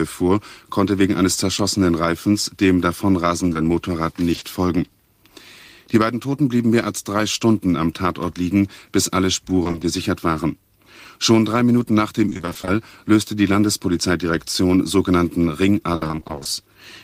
fuhr, konnte wegen eines zerschossenen Reifens dem davonrasenden Motorrad nicht folgen. Die beiden Toten blieben mehr als drei Stunden am Tatort liegen, bis alle Spuren gesichert waren. Schon drei Minuten nach dem Überfall löste die Landespolizeidirektion sogenannten Ringalarm aus.